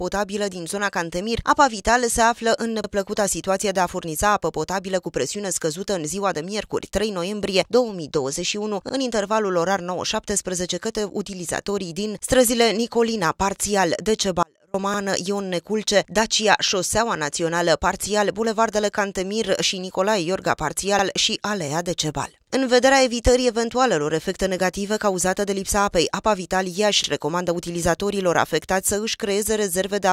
potabilă din zona Cantemir, apa vital se află în neplăcuta situație de a furniza apă potabilă cu presiune scăzută în ziua de miercuri, 3 noiembrie 2021, în intervalul orar 9-17 către utilizatorii din străzile Nicolina, parțial, Decebal, Romană, Ion Neculce, Dacia, Șoseaua Națională, parțial, Bulevardele Cantemir și Nicolae Iorga, parțial și Alea Decebal. În vederea evitării eventualelor efecte negative cauzate de lipsa apei, Apa Vital Iași recomandă utilizatorilor afectați să își creeze rezerve de